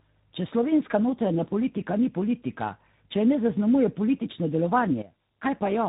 Če slovenska notranja politika ni politika, če je ne zaznamuje politično delovanje, kaj pa jo?